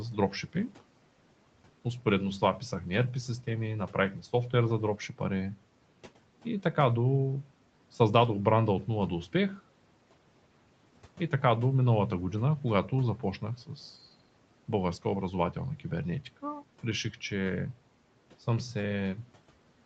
дропшипинг. Успоредно с това писахме ERP системи, направихме софтуер за дропшипари и така до... създадох бранда от нула до успех и така до миналата година, когато започнах с българска образователна кибернетика. Реших, че съм се